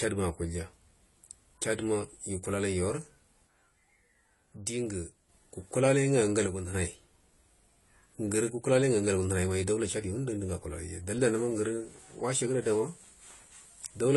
chad ma chad ma ikulai yorə angalagu nənai angalagu nənai ai chad yu ngəndə ma akulja dan dalilan ma ngərə wasa gərə ada ma daula